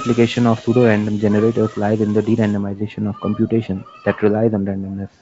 application of pseudorandom generators lies in the de-randomization of computation that relies on randomness.